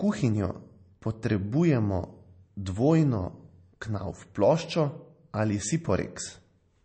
kuhinjo, potrebujemo dvojno knauf ploščo ali siporeks.